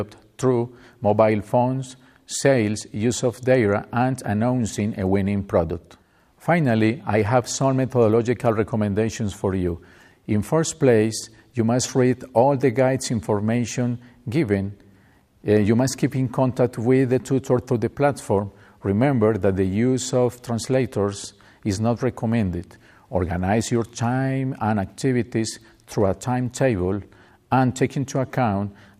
through mobile phones, sales, use of data, and announcing a winning product. Finally, I have some methodological recommendations for you. In first place, you must read all the guides information given. Uh, you must keep in contact with the tutor through the platform. Remember that the use of translators is not recommended. Organize your time and activities through a timetable and take into account